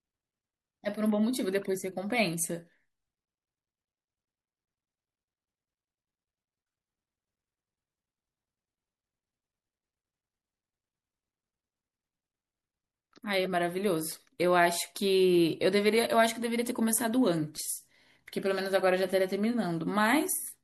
É por um bom motivo, depois você compensa. Aí é maravilhoso. Eu acho que eu deveria, eu acho que eu deveria ter começado antes, porque pelo menos agora eu já estaria terminando. Mas